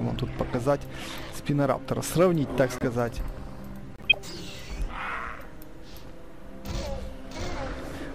вам тут показать спинораптора. Сравнить, так сказать.